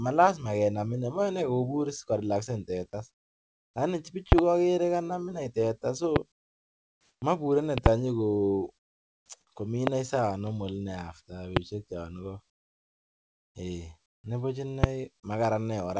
malasima kenam ineu kobur korilaksen teta lakini bichu agere kanam inei teta so mabure inei tenyi Kou Komi inei sawa normal nimuch inei makararan